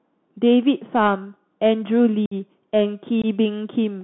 David Tham Andrew Lee and Kee Bee Khim